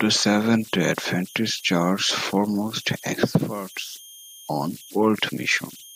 the Seventh-day Adventist church's foremost experts on world mission.